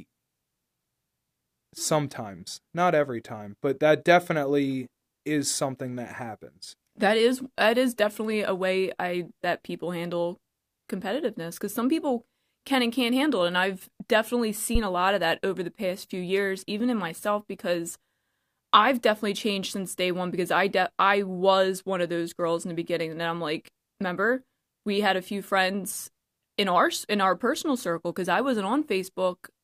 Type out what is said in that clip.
Sometimes, not every time, but that definitely is something that happens. That is that is definitely a way I that people handle competitiveness because some people can and can't handle it and I've definitely seen a lot of that over the past few years even in myself because I've definitely changed since day one because I de- I was one of those girls in the beginning, and then I'm like, remember, we had a few friends in our in our personal circle because I wasn't on Facebook